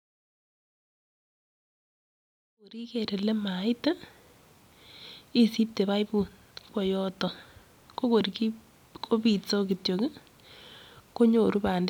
koitei ole loo beek. Kor yeker yemait isipte piput kowo yotok. Ko kor kopitsei kityo konyoru